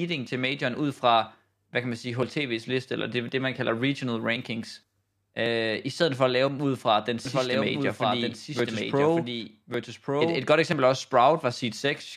til majoren ud fra, hvad kan man sige, HLTV's liste, eller det, det man kalder regional rankings, øh, i stedet for at lave dem ud fra den sidste major, fordi Virtus Pro, et, et godt eksempel er også Sprout var seed 6,